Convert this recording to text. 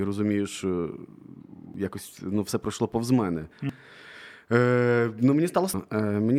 розумію, що якось ну, все пройшло повз мене. Е, Ну, Мені стало страшно. Е, Мені